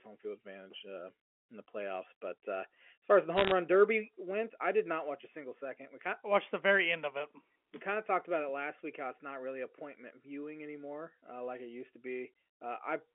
home field advantage uh, in the playoffs. But uh, as far as the home run derby went, I did not watch a single second. We kind of watched the very end of it. We kind of talked about it last week how it's not really appointment viewing anymore uh, like it used to be. Uh, I